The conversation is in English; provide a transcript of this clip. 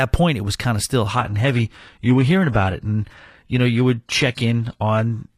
that point, it was kind of still hot and heavy. You were hearing about it and you know, you would check in on